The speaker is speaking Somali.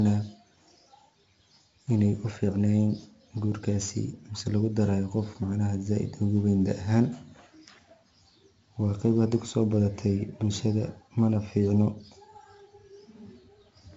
guurinayo inay uficneyn guuraasi misena lugu darayo qof zaaid oga weyn da ahan, waa qeb hada kuso badatey bulshada mana ficno